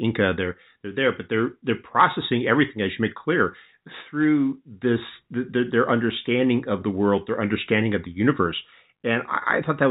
Inca. They're they're there, but they're they're processing everything as you make clear through this the, the, their understanding of the world, their understanding of the universe. And I, I thought that